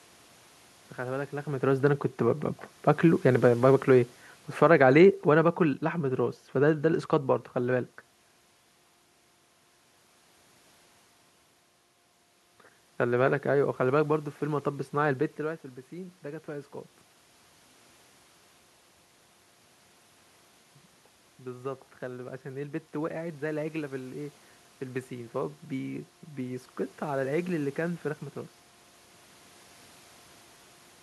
خلي بالك لحمه راس ده انا كنت ب- ب- باكله يعني ب- باكله ايه بتفرج عليه وانا باكل لحمه راس فده ده الاسقاط برضه خلي بالك خلي بالك ايوه خلي بالك برضه في فيلم مطب صناعي البت اللي وقعت في البسين ده جت فيها اسقاط بالظبط خلي بالك عشان ايه البت وقعت زي العجله في الايه في البسين فهو بي بيسقط على العجل اللي كان في لحمه راس